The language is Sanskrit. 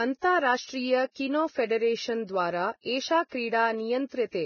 अन्ताराष्ट्रिय किनो ऴेडरेशन् द्वारा एषा क्रीडा नियन्त्र्यते।